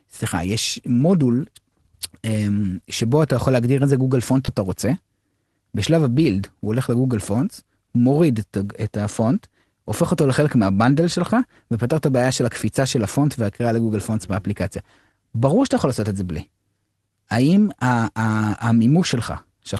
סליחה, יש מודול um, שבו אתה יכול להגדיר איזה גוגל פונט אתה רוצה. בשלב הבילד הוא הולך לגוגל פונטס, מוריד את, את הפונט, הופך אותו לחלק מהבנדל שלך, ופתר את הבעיה של הקפיצה של הפונט והקריאה לגוגל פונטס באפליקציה. ברור שאתה יכול לעשות את זה בלי. האם המימוש שלך,